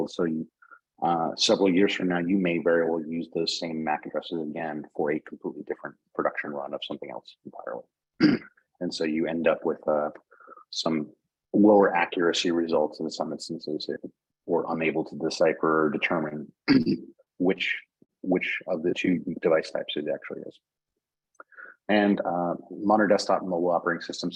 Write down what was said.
So you, uh, several years from now, you may very well use those same MAC addresses again for a completely different production run of something else entirely. and so you end up with uh, some lower accuracy results in some instances or unable to decipher or determine which which of the two device types it actually is. And uh, modern desktop and mobile operating systems